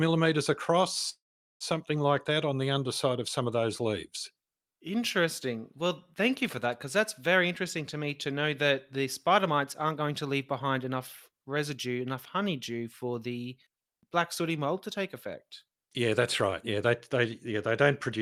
millimeters across, something like that on the underside of some of those leaves. Interesting. Well, thank you for that because that's very interesting to me to know that the spider mites aren't going to leave behind enough residue, enough honeydew for the black sooty mold to take effect. Yeah, that's right. Yeah, they they yeah they don't produce